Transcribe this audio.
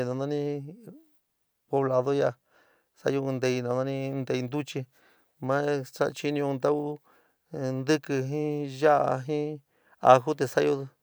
no nani poblado ya´a, sa´ayo in taií no nani dei ntochi, maa chounin in tau ntekí jir yo, jií aju te sa´ayo